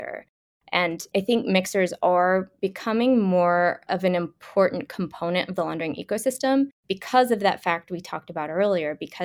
And I think mixers are becoming more of an important component of the laundering ecosystem because of that fact we talked about earlier, because